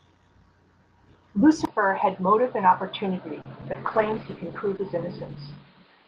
Lucifer had motive and opportunity, but claims he can prove his innocence.